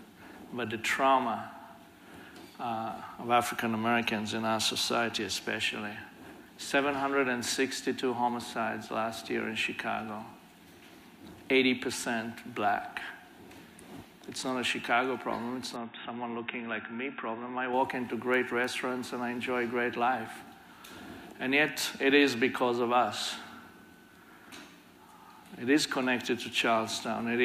But the trauma uh, of African Americans in our society, especially 762 homicides last year in Chicago, 80% black. It's not a Chicago problem. It's not someone looking like me problem. I walk into great restaurants and I enjoy great life. And yet, it is because of us. It is connected to Charleston. It